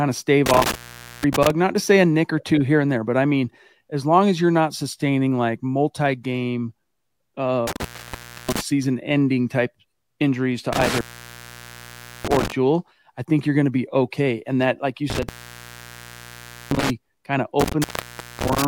of stave Not to say a nick or two here and there, but I mean, as long as you're not sustaining like multi game, uh, season ending type injuries to Jewell, I think you're going to be okay. And that, like you kind of worms,